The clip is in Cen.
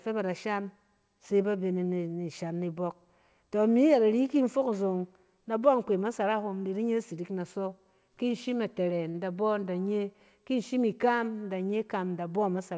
fɛ ba da shan, se ba bene nɛ ni shan nibↄk, tↄ imi ayɛt ari kin tsin fok nzong, in da bↄ nkpe a masara hom in da di nye sirik in da sↄ. Kin shim a tɛrɛ in da bↄ in da nye, kin shim ikam in da nye ikam, in da bↄ masara